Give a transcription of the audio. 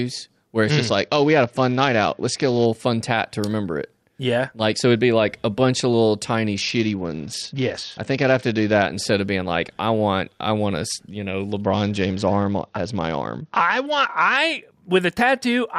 where it's mm. just hmm. like, oh, we had a fun night out. Let's get a little fun tat to remember it. Yeah. Like, so it'd be like a bunch of little tiny shitty ones. Yes. I think I'd have to do that instead of being like, I want, I want a, you know, LeBron James arm as my arm. I want, I, with a tattoo,